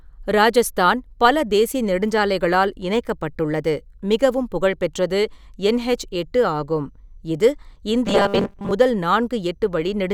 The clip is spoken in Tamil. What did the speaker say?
ராஜஸ்தான் பல தேசிய நெடுஞ்சாலைகளால் இணைக்கப்பட்டுள்ளது, மிகவும் புகழ்பெற்றது என்ஹெச் எட்டு ஆகும், இது இந்தியாவின் முதல் நான்கு எட்டு வழி